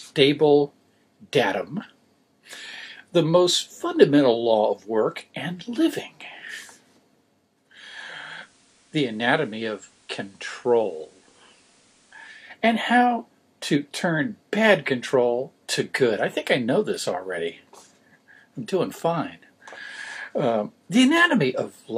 stable datum, the most fundamental law of work and living, the anatomy of control, and how to turn bad control to good. I think I know this already. I'm doing fine. Uh, the anatomy of